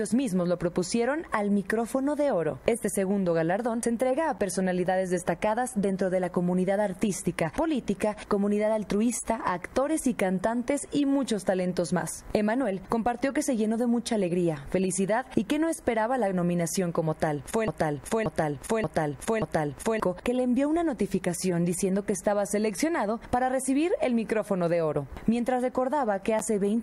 mismos lo propusieron al micrófono de oro. Este segundo galardón se entrega a personalidades destacadas dentro de la comunidad artística, política, comunidad altruista, actores y cantantes y muchos talentos más. Emanuel compartió que se llenó de mucha alegría, felicidad y que no esperaba la nominación como tal. Fue México que le envió una notificación diciendo que estaba seleccionado para recibir el micrófono de oro, mientras recordaba que hace 20 20